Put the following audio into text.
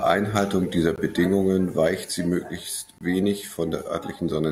Einhaltung dieser Bedingungen weicht sie möglichst wenig von der örtlichen